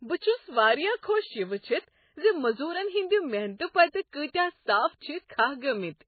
بہٕ چھس واریاہ خۄش یہ وٕچھتھ ز مزورن ہٕنٛد محنتہٕ پتہٕ کۭتیٛاہ ززچ صاف چھ کھہہ گٔمٕتۍ۔